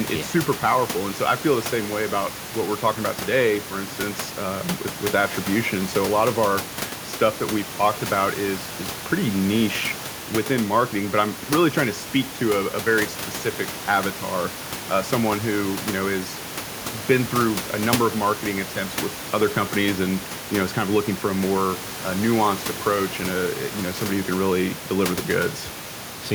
it's yeah. super powerful. And so I feel the same way about what we're talking about today, for instance, um, with, with attribution. So a lot of our stuff that we've talked about is, is pretty niche within marketing, but I'm really trying to speak to a, a very specific avatar, uh, someone who, you know, is, been through a number of marketing attempts with other companies and you know is kind of looking for a more uh, nuanced approach and a you know somebody who can really deliver the goods so